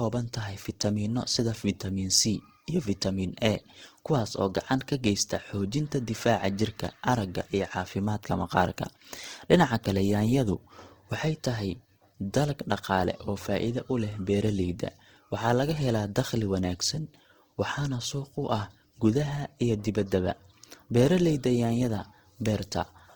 kooban tahay fiitamiinno sida Vitamin C iyo vitamin A, kuwaas oo gacan ka geysta xoojinta difaaca jirka, aragga, iyo caafimaadka maqaarka. Dhinaca kale, yaanyadu waxay tahay dalag dhaqaale oo faa’iido u leh beeraleyda. Waxaa laga helaa dakhli wanaagsan, waxaana suuq u ah gudaha iyo dibaddaba. Beeraleyda yaanyada beerta